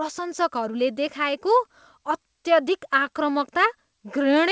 प्रशंसकहरूले देखाएको अत्यधिक आक्रामकता घृणित